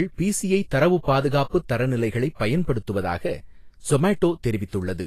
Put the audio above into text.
PCI தரவுப் பாதுகாப்புத் தரநிலைகளைப் பயன்படுத்துவதாக சொமாட்டோ தெரிவித்துள்ளது.